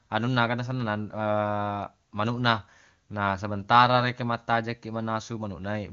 anunna aga senna manuq na. Na sementara rekeng mattajeng kiq manasu manuq na,